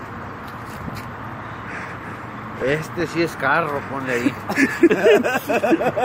Este sí es carro, ponle ahí.